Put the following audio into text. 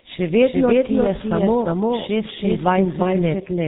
Še vedno ti je samo šestindvajset let!